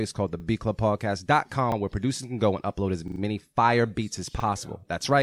called the Beat Club Podcast.com where producers can go and upload as many fire beats as possible. That's right.